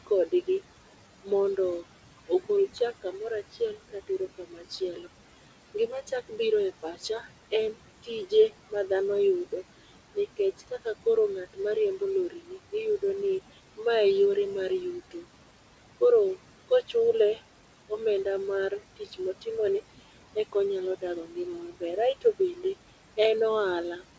kodgi, mondo ogol chak kamoro achiel katero kamachielo. Gima chak biro e pacha en tije madhano yudo nikech kaka koro ng'at mariembo lori ni iyudo ni mae e yore mar yuto. Koro kochule omenda mar tich motimoni eka onyalo dago ngima maber. Aeto bende en ohala.